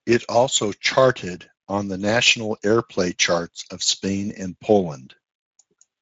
It also charted on the national airplay charts of Spain and Poland.